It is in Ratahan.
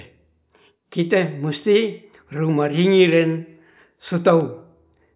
kite musti rumaringiren sutau